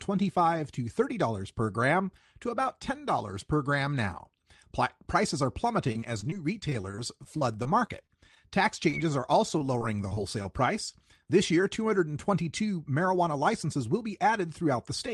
$25 to $30 per gram to about $10 per gram now. Pl- prices are plummeting as new retailers flood the market. Tax changes are also lowering the wholesale price. This year, 222 marijuana licenses will be added throughout the state.